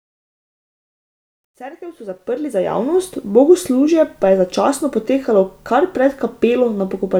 Cerkev so zaprli za javnost, bogoslužje pa je začasno potekalo kar pred kapelo na